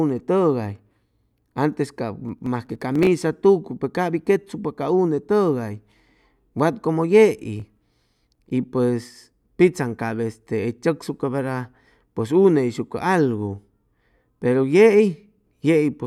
une tʉgay antes cap masque camisa tucu pe cap hʉy quetsucpa ca unetʉgay wat como yei y pues ptzaŋ cap este hʉy tzʉcsucʉ verda pues une hʉyshucʉ algu pero yei yei pʉes